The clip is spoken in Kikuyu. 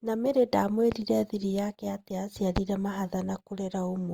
Na Mary ndamwĩrire thiri yake atĩ aciarire mahatha na kũrera ũmwe.